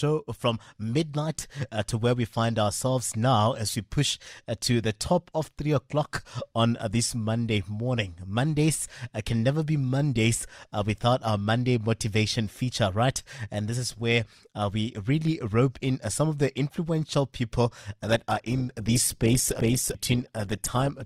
show from midnight to where we find ourselves now as we push to the top of 3 o'clock on this Monday morning. Mondays can never be Mondays without our Monday motivation feature, right? And this is where we really rope in some of the influential people that are in this space, space between the time time uh,